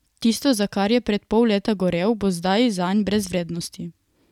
Tisto, za kar je pred pol leta gorel, bo zdaj zanj brez vrednosti.